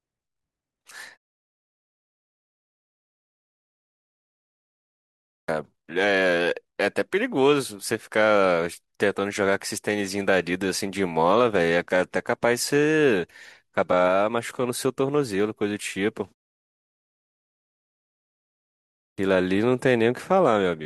cara, é, é até perigoso você ficar tentando jogar com esses tênisinhos da Adidas assim de mola, velho. É ca- até capaz de você acabar machucando o seu tornozelo, coisa do tipo. aquilo ali não tem nem o que falar, meu amigo.